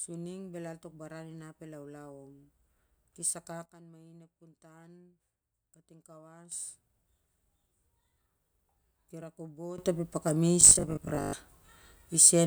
sa ning belal tok baran bel inap el laulau om, kes akak an main kating kawas onep kiai kobot, fakamis a ep rah o